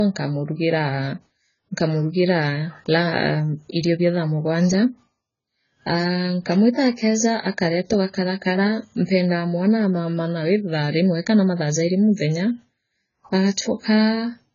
nkamurugira nkamurugira into bia thaa mugwanja aa nkamwita akeeja akaria tugakarekara mpendaa mwana aamana nao ithaa rimwe kana mathaa jairi muthonya bagachokaa